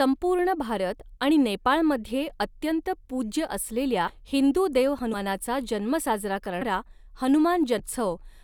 संपूर्ण भारत आणि नेपाळमध्ये अत्यंत पूज्य असलेल्या हिंदू देव हनुमानाचा जन्म साजरा करणारा हनुमान जन्मोत्सव,